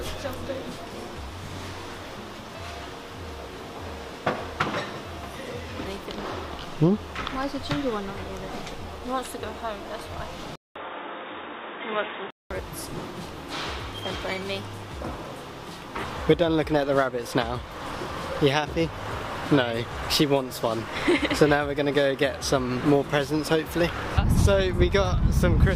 Nathan. Hmm? Why is the ginger one not here then? He wants to go home, that's why. He wants some carrots. Don't blame me. We're done looking at the rabbits now. You happy? No, she wants one. so now we're gonna go get some more presents hopefully. So we got some